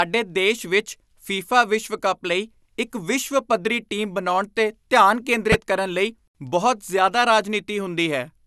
ਸਾਡੇ ਦੇਸ਼ ਵਿੱਚ ਫੀਫਾ ਵਿਸ਼ਵ ਕੱਪ ਲਈ ਇੱਕ ਵਿਸ਼ਵ ਪੱਧਰੀ ਟੀਮ ਬਣਾਉਣ 'ਤੇ ਧਿਆਨ ਕੇਂਦਰਿਤ ਕਰਨ ਲਈ ਬਹੁਤ ਜ਼ਿਆਦਾ ਰਾਜਨੀਤੀ ਹੁੰਦੀ ਹੈ।